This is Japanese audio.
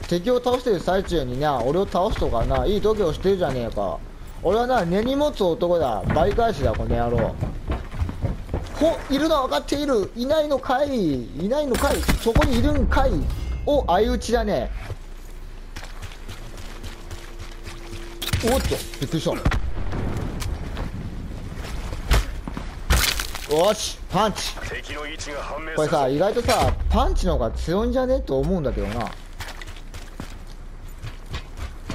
敵を倒してる最中にな俺を倒すとかないい度胸してるじゃねえか俺はな根に持つ男だ倍返しだこの野郎ほいるのは分かっているいないのかいいないのかいそこにいるんかいお相打ちだねおっとびっくりしたよしパンチこれさ意外とさパンチの方が強いんじゃねと思うんだけどな